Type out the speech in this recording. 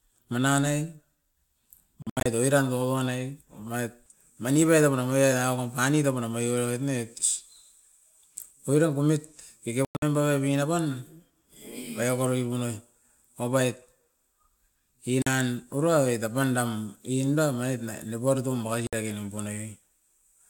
manan ne omait o oiran tokoroin ne, omait manip e toko era kom painit eva top oin o manit ne os. Oiran poimit kekepu nampa oit pinen apan, amai oko diki punai opait inan uroit apan dam inda omait ne nepua tutum baka diki dake nimpunoi